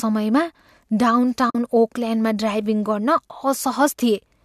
समयमा डाउनटाउन ओकल्यान्डमा ड्राइभिङ गर्न असहज थिएँ